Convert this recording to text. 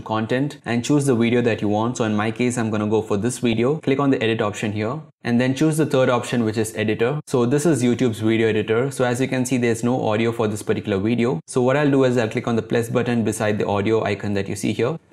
content and choose the video that you want. So in my case, I'm going to go for this video. Click on the edit option here and then choose the third option which is editor. So this is YouTube's video editor. So as you can see there's no audio for this particular video. So what I'll do is I'll click on the plus button beside the audio icon that you see here